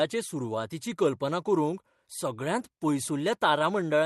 सुरवातीची कल्पना करूंक सगळ्यांत पयसुल्ल्या तारामंडळाचीं